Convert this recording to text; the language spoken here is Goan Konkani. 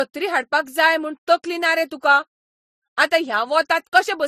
सत्री हाडपाक जाय म्हूण तकली ना रे तुका? आतां ह्या वोतांत कशें